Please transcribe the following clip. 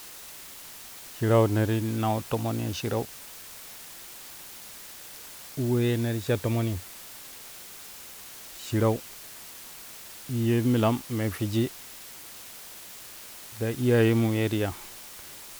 shirau ne ti nau tomoni ya shirau wee ne to sha tomoni shirau ye milan me fwiki ta iyayemu ye ti ya